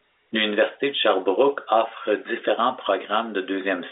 L'Université de Sherbrooke offre différents programmes de deuxième